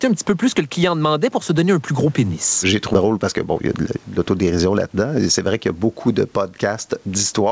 un petit peu plus que le client demandait pour se donner un plus gros pénis. J'ai trouvé drôle parce que, bon, il y a de l'autodérision là-dedans. C'est vrai qu'il y a beaucoup de podcasts d'histoire.